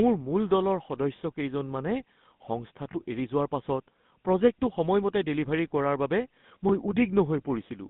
মোৰ মূল দলৰ সদস্য কেইজনমানে সংস্থাটো এৰি যোৱাৰ পাছত প্ৰজেক্টটো সময়মতে ডেলিভাৰী কৰাৰ বাবে মই উদ্বিগ্ন হৈ পৰিছিলোঁ।